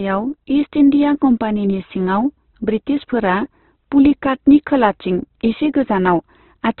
east India कम्पानिनि सिङाव ब्रितिशफोरा पुलिकातनि खोलाथिं एसे गोजानाव,